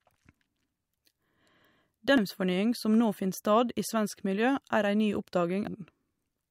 Den museumsfornying som nå finn stad i svensk miljø er ei ny oppdaging gjenstanden.